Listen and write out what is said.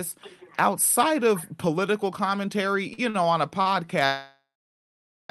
outside of political commentary, you know, on a podcast,